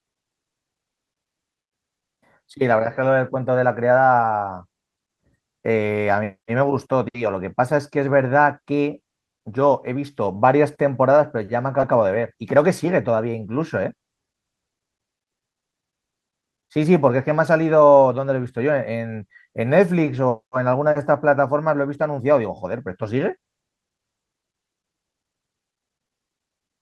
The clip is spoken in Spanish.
Sí, la verdad es que lo del cuento de la criada Eh, a mí, a mí me gustó, tío. Lo que pasa es que es verdad que yo he visto varias temporadas, pero ya me acabo acabo de ver. Y creo que sigue todavía incluso, ¿eh? Sí, sí, porque es que me ha salido, ¿dónde lo he visto yo? En, en Netflix o en alguna de estas plataformas lo he visto anunciado. Digo, joder, ¿pero esto sigue?